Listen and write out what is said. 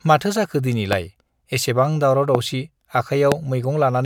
माथो जाखो दिनैलाय एसेबां दावराव दावसि आखायाव मैगं लानानै